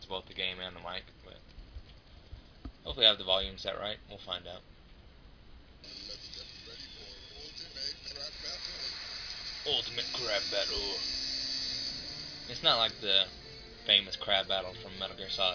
both the game and the mic, but hopefully I have the volume set right. We'll find out. Ultimate Crab Battle. It's not like the famous crab battle from Metal Gear Solid